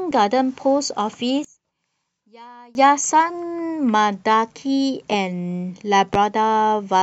Garden Post Office Yayasan Mendaki and Labrador